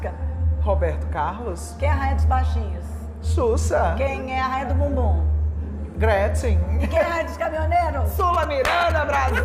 Roberto Carlos. Quem é a rainha dos baixinhos? Xuxa. Quem é a rainha do bumbum? Gretchen. E quem é a rainha dos caminhoneiros? Sula Miranda, Brasil!